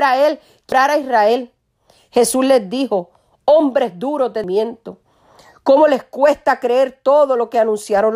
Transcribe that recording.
Él librara a Israel. Jesús les dijo, hombres duros de entendimiento, ¿cómo les cuesta creer todo lo que anunciaron